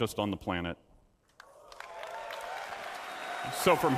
just on the planet. So from